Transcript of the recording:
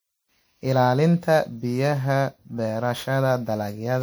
Ilaalinta Biyaha Beerashada dalagyada joogtada ah waxay kaa caawin kartaa ilaalinta biyaha.